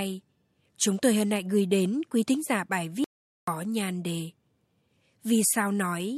nay, chúng tôi hân hạnh gửi đến quý thính giả bài viết có nhan đề Vì sao nói